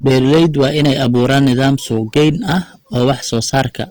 Beeraleydu waa inay abuuraan nidaam suuqgeyn ah oo wax soo saarka.